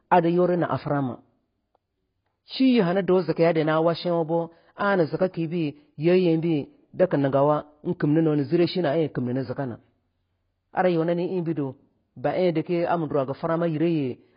era yuri naa frama shiye hani due zikiya da na wa shiwa ana zikikibe ya yembe da kii ngawa en kimnono nii zire shina en kimnine zikana ara yuneni enbe du ba en dake ami dora frama yireyi